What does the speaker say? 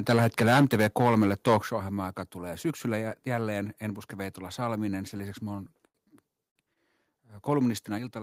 tällä hetkellä MTV3 talkshow-ohjelmaa, joka tulee syksyllä jälleen. Enbuske Veitola Salminen. Sen lisäksi mä oon äh, kolumnistina